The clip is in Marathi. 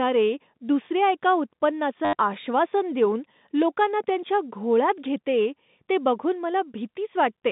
प्रकारे दुसऱ्या एका उत्पन्नाचं आश्वासन देऊन लोकांना त्यांच्या घोळात घेते ते बघून मला भीतीच वाटते.